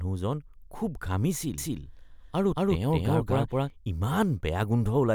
মানুহজন খুব ঘামিছিল আৰু তেওঁৰ গাৰপৰা ইমান বেয়া গোন্ধ